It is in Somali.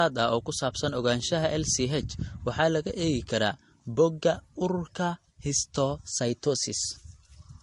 ah oo ku saabsan ogaanshaha LCH waxaa laga eegi karaa bogga Ururka Histiocytosis.